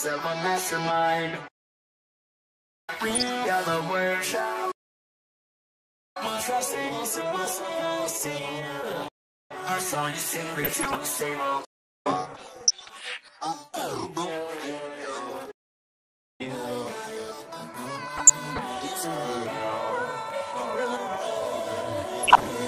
of a mastermind. We are the workshop. We trust in you, so we'll Our song is simply to save all. It's a